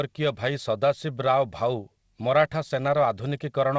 ସମ୍ପର୍କୀୟ ଭାଇ ସଦାଶିବରାଓ ଭାଉ ମରାଠା ସେନାର ଆଧୁନିକୀକରଣ